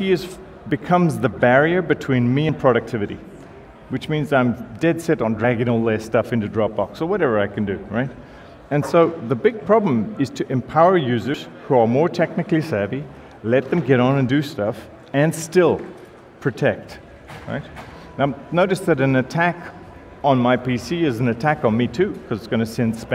is, becomes the barrier between me and productivity which means I'm dead set on dragging all their stuff into Dropbox or whatever I can do, right? And so the big problem is to empower users who are more technically savvy, let them get on and do stuff, and still protect, right? Now, notice that an attack on my PC is an attack on me too, because it's going to send spam